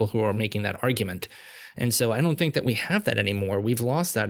who are making that argument. And so I don't think that we have that anymore. We've lost that